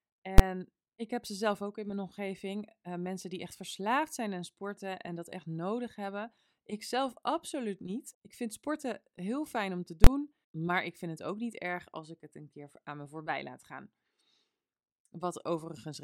En ik heb ze zelf ook in mijn omgeving. Uh, mensen die echt verslaafd zijn aan sporten en dat echt nodig hebben. Ik zelf absoluut niet. Ik vind sporten heel fijn om te doen. Maar ik vind het ook niet erg als ik het een keer aan me voorbij laat gaan. Wat overigens